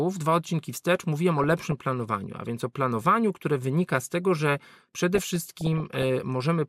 dwa odcinki wstecz, mówiłem o lepszym planowaniu, a więc o planowaniu, które wynika z tego, że przede wszystkim e, możemy